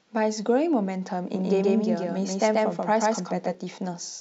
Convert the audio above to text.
but its growing momentum in gaming gear may stem from price competitiveness